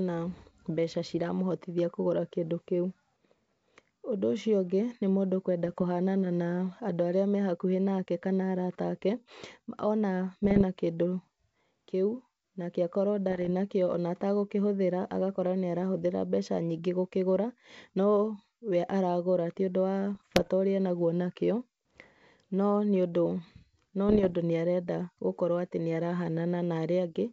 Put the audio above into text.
ena mbeca ciramũhotithia kũgũra kĩndũ kĩu. Ũndũ ũcio ũngĩ, nĩ mũndũ kwenda kũhanana na andũ arĩa me hakuhĩ nake kana arata ake, ona mena kĩndũ kĩu, nake akorwo ndarĩ nakio ona atagũkĩhũthĩra, agakorwo nĩ arahũthĩra mbeca nyingĩ gũkĩgũra, no we aragũra ti ũndũ wa bata ũrĩa enaguo nakĩo, no nĩ ũndũ, no nĩ ũndũ nĩ arenda gũkorwo nĩ arahanana na arĩa angĩ